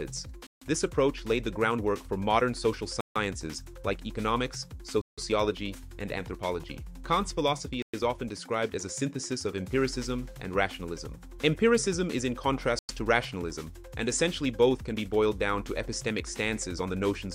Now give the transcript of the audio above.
methods. This approach laid the groundwork for modern social sciences like economics, sociology, and anthropology. Kant's philosophy is often described as a synthesis of empiricism and rationalism. Empiricism is in contrast to rationalism, and essentially both can be boiled down to epistemic stances on the notions